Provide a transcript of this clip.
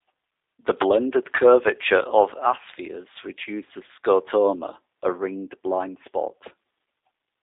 The blended curvature of aspheres reduces scotoma, a ringed blind spot.